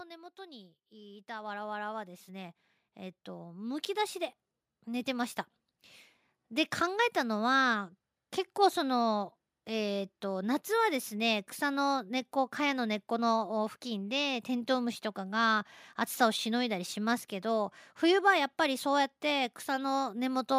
根元にいたわらわらはですね、えっと、むき出しで寝てました。で、考えたのは、結構その、えー、と、夏はですね、草の根っこ、かやの根っこの付近でテントウムシとかが暑さをしのいだりしますけど、冬場はやっぱりそうやって草の根元、